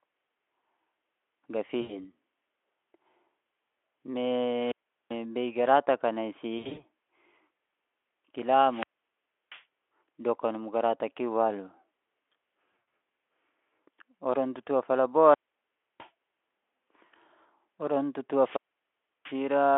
gafin. Me bei garatak nai si kila doka numu garatak iwaluk. Orang tatua falabon orang tatua ira